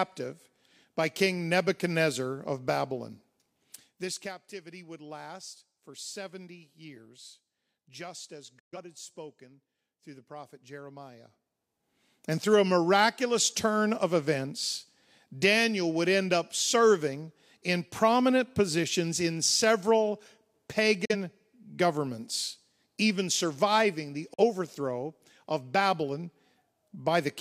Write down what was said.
captive by King Nebuchadnezzar of Babylon. This captivity would last for 70 years, just as God had spoken through the prophet Jeremiah. And through a miraculous turn of events, Daniel would end up serving in prominent positions in several pagan governments, even surviving the overthrow of Babylon by the